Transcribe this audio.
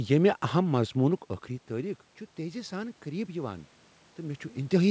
ییمہِ اہم مضموُنٗك ٲخری تٲریخ چھٗ تیزی سان قریب یوان ، تہٕ مے٘ چھٗ انتہٲیی